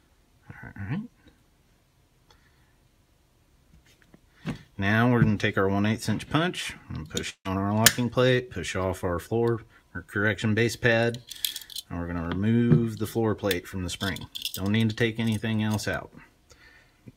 Alright. Now we're going to take our 1 8 inch punch and push on our locking plate, push off our floor or correction base pad, and we're going to remove the floor plate from the spring. Don't need to take anything else out.